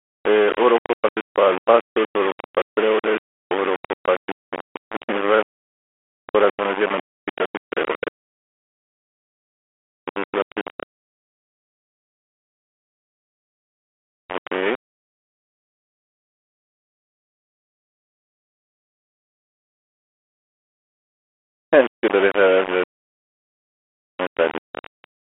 Eh, oro, copas, espadas, bastos, oro, copas, tréboles, oro, copas, inciensos y mirras, corazones, diamantes, picas y tréboles. Eso es la primera, sí. Ok. Es que la oreja de Van Gogh, metálica, obvio.